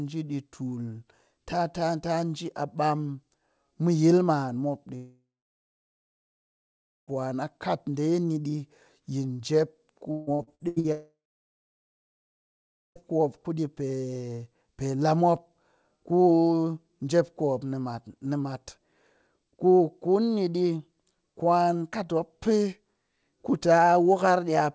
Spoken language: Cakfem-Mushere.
nji ɗi tul ta ta nji a ɓam mɨ yil maan mop ɗi, kwan a kat ɗe ni ɗii yi njep mop ɗi, ku mop kudi pe laa mop, ku njep ku mop ni mat nimat. Ku kun ni ɗi kwan kat mop pe ku taa wakar di'a